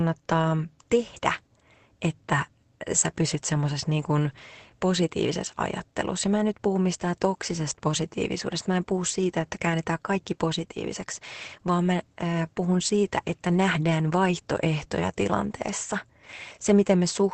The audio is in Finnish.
kannattaa tehdä, että sä pysyt semmoisessa niin kuin positiivisessa ajattelussa. Ja mä en nyt puhu mistään toksisesta positiivisuudesta. Mä en puhu siitä, että käännetään kaikki positiiviseksi, vaan mä puhun siitä, että nähdään vaihtoehtoja tilanteessa. Se, miten me